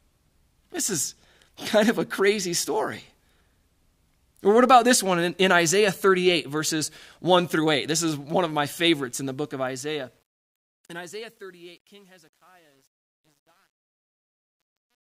This is kind of a crazy story. Or what about this one in, in Isaiah 38, verses 1 through 8? This is one of my favorites in the book of Isaiah. In Isaiah 38, King Hezekiah is, is dying. And God